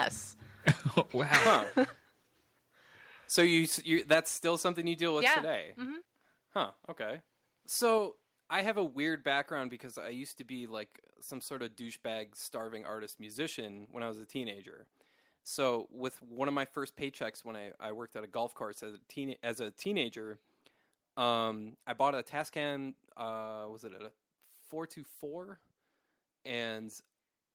mess. wow. Huh. so you you that's still something you deal with yeah. today. Mm-hmm. Huh, okay. So I have a weird background because I used to be like some sort of douchebag starving artist musician when I was a teenager. So with one of my first paychecks when I, I worked at a golf course as a teen as a teenager, um, I bought a Tascam. Uh, was it a four two four? And